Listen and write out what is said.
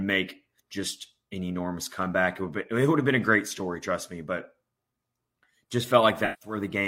make just an enormous comeback. It would, be, it would have been a great story, trust me, but just felt like the game